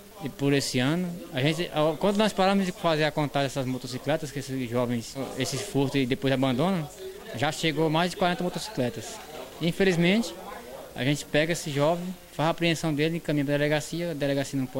e por esse ano. A gente, quando nós paramos de fazer a contagem dessas motocicletas que esses jovens esse furto e depois abandonam, já chegou mais de 40 motocicletas. Infelizmente, a gente pega esse jovem, faz a apreensão dele, encaminha para a delegacia, a delegacia não